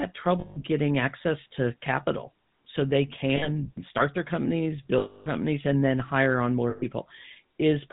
have trouble getting access to capital so they can start their companies, build companies, and then hire on more people. Is